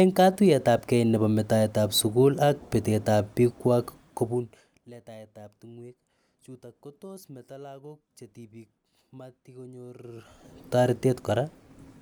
eng katuyet ab kei nebo me taet ab suku ak kabete ap pik kwak ko bun le taet ab tungwek chutok ko tos meto lakok che tipik ma ti ko nyor taretet kora.